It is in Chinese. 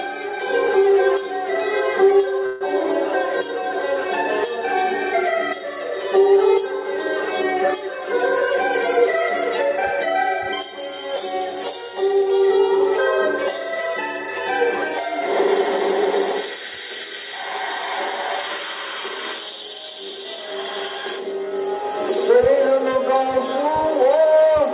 谁能够告诉我，我